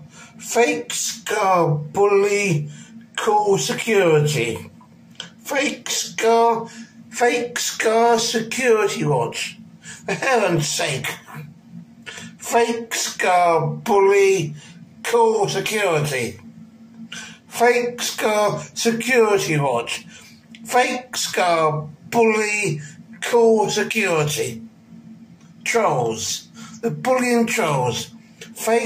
Fake Scar Bully Call Security. Fake Scar, Fake Scar Security Watch. For heaven's sake. Fake Scar Bully Call Security. Fake Scar Security Watch. Fake Scar Bully Call Security. Trolls. The bullying trolls fake